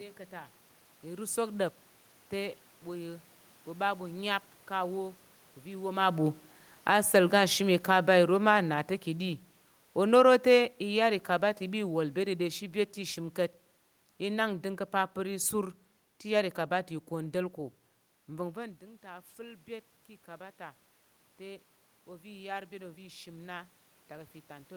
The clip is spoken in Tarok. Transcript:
re ka̱ ta i rusuk dəp te bu bu babu nyek kawo nvi wom abu asalka shim i ka̱ ɓa iro ma nna ta̱ ka̱ ɗiɗi ono rote iyar i ka̱ ɓa te ibewal byet i ɗa̱she byet te shimkat inak dəng ka pa par i sor te yar i ka̱ ɓa ta ikundel ko nva̱nva̱ng din ta fal byet ki ka̱ ɓa ta te ova̱ yar va̱ ovi shim na tak ife tan te ovi